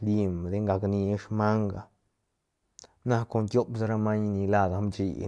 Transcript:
lim den gac nish manga na con tiop sa ra maiñ ni la damshi